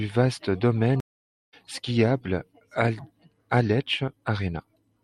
vaste domaine skiable Aletsch Arena.